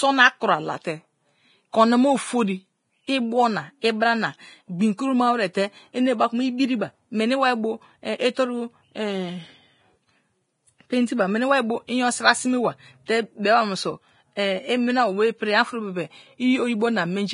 sona kura late konama otori ibio na ibra na gbin kuro ma wiri te enebu kuma ibiriba weri waribo itoru pintiba, weri waibo iyosin sime wa te biwa mumis imunibo bo ipri omo fori bebe i oyibo na menji